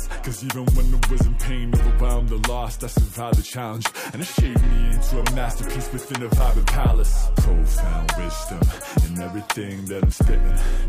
Cause even when I was in pain, overwhelmed or lost I survived the challenge And it shaped me into a masterpiece within a vibrant palace Profound wisdom in everything that I'm spitting